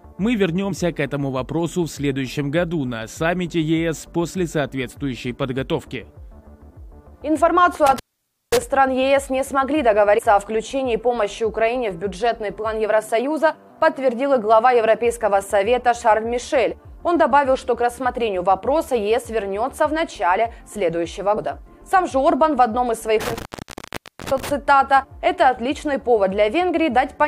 Мы вернемся к этому вопросу в следующем году на саммите ЕС после соответствующей подготовки. Информацию стран ЕС не смогли договориться о включении помощи Украине в бюджетный план Евросоюза, подтвердила глава Европейского совета Шарль Мишель. Он добавил, что к рассмотрению вопроса ЕС вернется в начале следующего года. Сам же Орбан в одном из своих цитата, «это отличный повод для Венгрии дать